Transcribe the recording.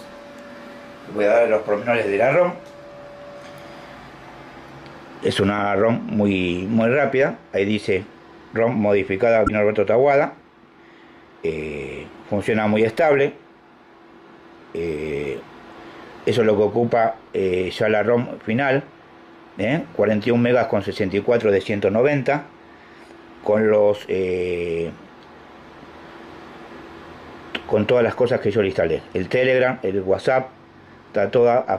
Voy a dar los pormenores de la ROM. Es una ROM muy, muy rápida, ahí dice ROM modificada vino Norberto Taguada. Eh, funciona muy estable, eh, eso es lo que ocupa eh, ya la ROM final, 41 ¿eh? megas con 64 de 190, con los con todas las cosas que yo le instalé, el Telegram, el WhatsApp, está toda a